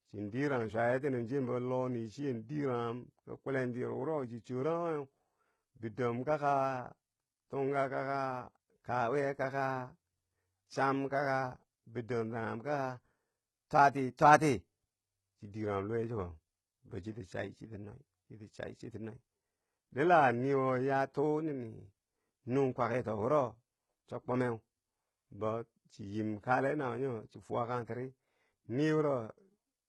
Chin diran chwa yetini chiye lohni chiye diranghum ki kwilentiyo wuro chi chooranghuweu, bidom kaka tunka kaka, kawiye kaka, cham kaka kawiye kaka, bidom tanghum kaka, twati twati chi diranghur luwe chiko, bo chiti chai chiti noi. chiti chai chiti noi, dila niiwo yaa tuu nini nung kwakito wuro cho kwome, bo chi yim kale na wonyo chi fuwa kantiri, nii wuro